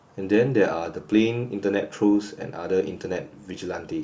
and then there are the plain internet trolls and other internet vigilantes